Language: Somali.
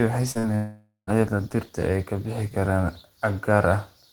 waxay saamaysaa noocyada dhirta ee ka bixi kara aag gaar ah.